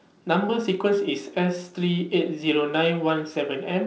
Number sequence IS S three eight Zero nine one seven M